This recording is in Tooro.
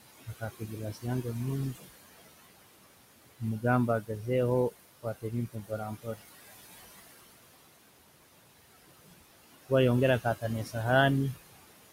akata glass yange munju, mugamba agezeho okukwata ebintu mporampora. Kuba ayongera akata esahani,